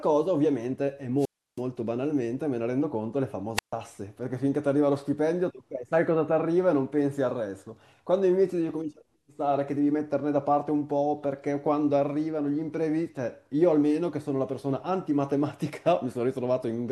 cosa, ovviamente, è molto banalmente, me ne rendo conto, le famose tasse, perché finché ti arriva lo stipendio, tu, ok, sai cosa ti arriva e non pensi al resto. Quando invece devi cominciare a pensare che devi metterne da parte un po' perché quando arrivano gli imprevisti, cioè, io almeno che sono la persona antimatematica, mi sono ritrovato in